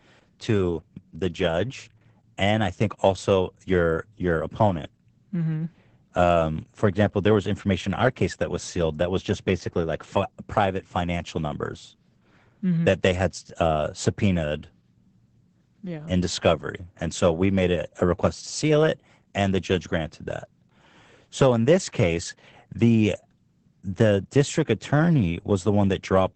to the judge, and I think also your your opponent. Mm-hmm. Um, for example, there was information in our case that was sealed that was just basically like private financial numbers mm-hmm. that they had uh, subpoenaed yeah. in discovery, and so we made a, a request to seal it, and the judge granted that. So in this case, the the district attorney was the one that dropped